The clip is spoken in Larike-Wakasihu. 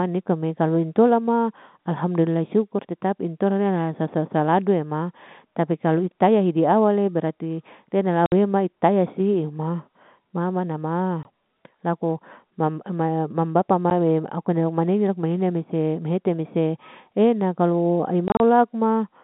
nikome, lalu intola ma alhamdulillah syukur tetap intola sasaladu ema, tapi kalu hitaiya hidi awale berarti tena ma au itaiya siu ma, ma ma laku mam bapa mane manena manena mese e'ena, kalu ai mau laku ma